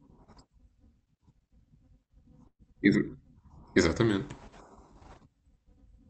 Ex- Exatamente.